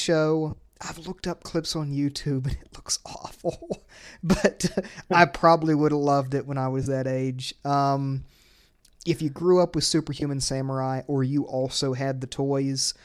show. I've looked up clips on YouTube and it looks awful, but uh, I hmm. probably would have loved it when I was that age. Um, if you grew up with Superhuman Samurai or you also had the toys,